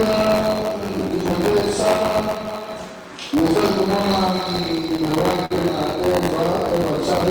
kipekee sana nimefurahi kumwona mume wake na Eva Eva